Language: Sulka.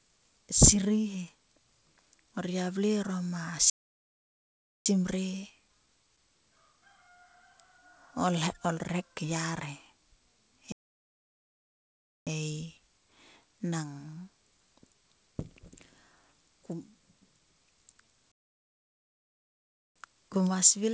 sirei he. Ngrar gia vle orom a simre o rhek lyar he. Ei nang kuma sirei